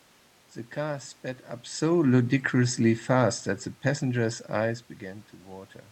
The car sped up so ludicrously fast that the passengers eyes began to water.